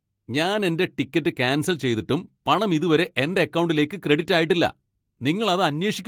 ഞാൻ എന്റെ ticket cancel ചെയ്തിട്ടും പണം ഇതുവരെ എന്റെ അക്കൗണ്ടിലേക്ക് ക്രെഡിറ്റ് ആയിട്ടില്ല. നിങ്ങൾ അത്